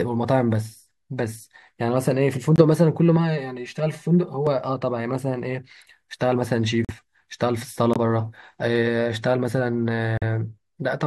والمطاعم بس بس يعني مثلا ايه في الفندق مثلا كل ما يعني يشتغل في فندق هو اه طبعا يعني مثلا ايه اشتغل مثلا شيف اشتغل في الصالة بره اه، اشتغل مثلا اه، لا طبعا